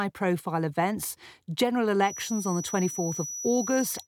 profile events general elections on the 24th of August